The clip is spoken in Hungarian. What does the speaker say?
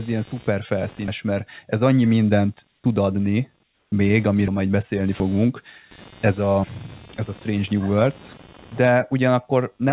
ez ilyen szuper felszínes, mert ez annyi mindent tud adni még, amiről majd beszélni fogunk, ez a, ez a Strange New Worlds, de ugyanakkor nem